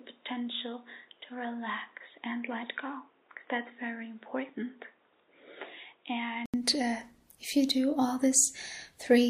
potential to relax and let go, because that's very important. And uh, if you do all these three